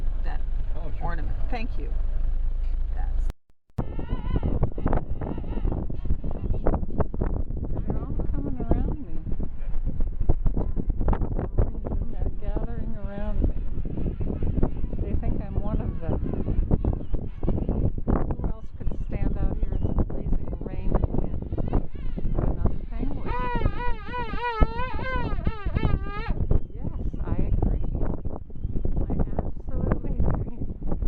that oh, sure. ornament. Thank you. That's